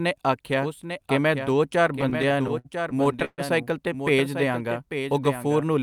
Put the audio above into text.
ਉਸ ਨੇ ਆਖਿਆ ਕਿ ਮੈਂ ਦੋ ਚਾਰ ਬੰਦਿਆਂ ਨੂੰ ਮੋਟਰਸਾਈਕਲ ਤੇ ਭੇਜ ਦਿਆਂਗਾ ਉਹ ਗ਼ਫੂਰ ਨੂੰ